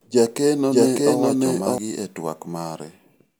jakeno ne owacho magi e twak mare